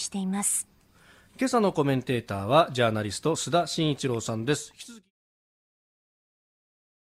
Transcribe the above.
しています今朝のコメンテーターはジャーナリスト須田慎一郎さんです引き続きよろしくお願いしますはいお願いしますお願いしま